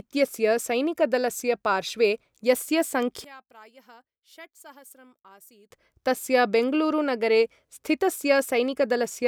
इत्यस्य सैनिकदलस्य पार्श्वे, यस्य संख्या प्रायः षट्सहस्रं आसीत्, तस्य बेङ्गलूरुनगरे स्थितस्य सैनिकदलस्य